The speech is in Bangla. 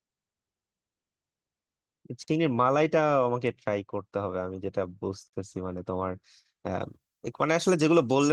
চিংড়ির মালাইটা আমাকে ট্রাই করতে হবে আমি যেটা বুঝতেছি মানে তোমার আহ, মানে আসলে যেগুলো বললে না